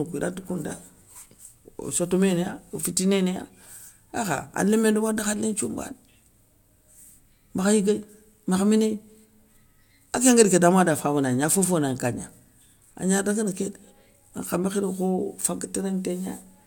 iranti koun nda o sotomé na, o fitinéya, akha a lémé ndo wandi khalé nthiou mbana, makha yiguéy, makha minéy, aké nga ri kéta ama da faba na gna a fofo na nka gna agnani raga na kéta, ankha makhi raga kho fanke térénté gnani.